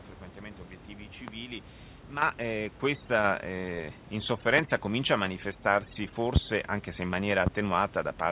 frequentemente obiettivi civili, ma questa insofferenza comincia a manifestarsi forse anche se in maniera maniera attenuata da